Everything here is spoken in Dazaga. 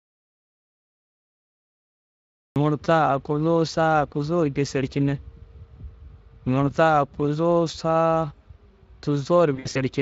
murta aguzuu saa aguzuu gêsercinne, murta aguzuu saa tuzoo ru gêsercinne,